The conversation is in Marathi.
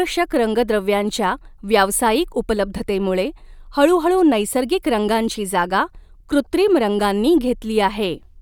आकर्षक रंगद्रव्यांच्या व्यावसायिक उपलब्धतेमुळे, हळूहळू नैसर्गिक रंगांची जागा कृत्रिम रंगांनी घेतली आहे.